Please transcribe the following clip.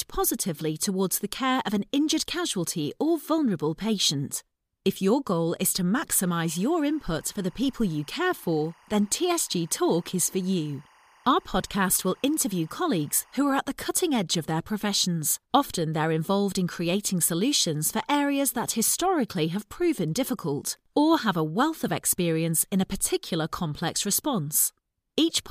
positively towards the care of an injured casualty or vulnerable patient. If your goal is to maximise your input for the people you care for, then TSG Talk is for you. Our podcast will interview colleagues who are at the cutting edge of their professions. Often they're involved in creating solutions for areas that historically have proven difficult or have a wealth of experience in a particular complex response. Each